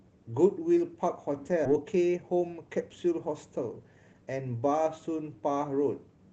Goodwood Park Hotel Woke Home Capsule Hostel and Bah Soon Pah Road